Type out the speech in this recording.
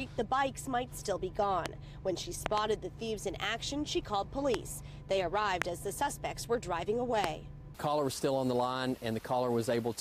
the bikes might still be gone. When she spotted the thieves in action, she called police. They arrived as the suspects were driving away caller was still on the line, and the caller was able